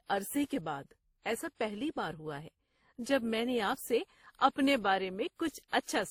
عرصے کے بعد ایسا پہلی بار ہوا ہے جب میں نے آپ سے اپنے بارے میں کچھ اچھا